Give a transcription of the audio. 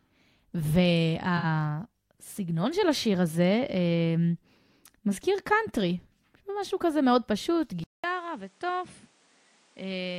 והסגנון של השיר הזה אה, מזכיר קאנטרי. משהו כזה מאוד פשוט, גיטרה וטוף.